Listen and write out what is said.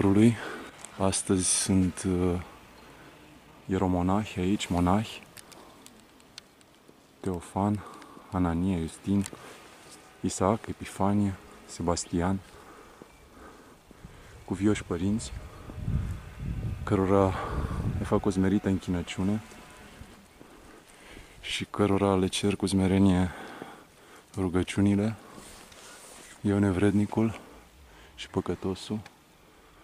scorului. Astăzi sunt uh, ieromonahi aici, monahi. Teofan, Anania, Justin, Isaac, Epifanie, Sebastian, cuvioși părinți, cărora le fac o smerită închinăciune și cărora le cer cu smerenie rugăciunile, eu nevrednicul și păcătosul,